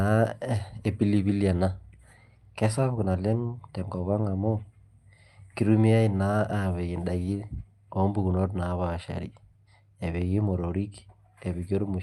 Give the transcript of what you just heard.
naa e pilipili ena kesapuk naleng' tenkop ang amu kitumiai naa aapik ndaiki oompukunot naapashari epiki imotorik epiki